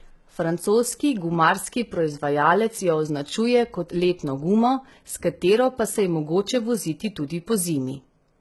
Francoski gumarski proizvajalec jo označuje kot letno gumo, s katero pa se je mogoče voziti tudi pozimi.